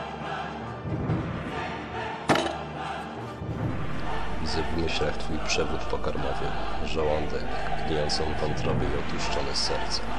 Widzę w myślach twój przewód pokarmowy, żołądek, gnijącą wątroby i opuszczone serce.